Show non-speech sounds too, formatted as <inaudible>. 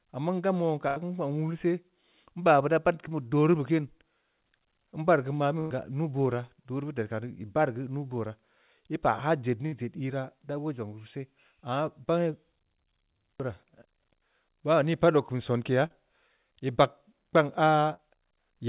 Amma ngam wong ya keu aah kiin nwulu she, nba beu da gadn keu doo ruu beh kini, nbari geu mamin gaa, nuubooraa, doo ruu rii beu de reu kanii, ii barrii geu nuubooraa, ii paa haa! Jed ning, jed iiraa. da woo zong dii beu seh, aah <unintelligible> beu baa ni pat oo kum sonkeya, ii bag kpank aah,